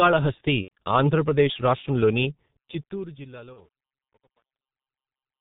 శ్రీకాళహస్తి ఆంధ్ర ప్రదేశ్ రాష్ట్రంలోని చిత్తూరు జిల్లాలో ఒక పట్టణము, మరియు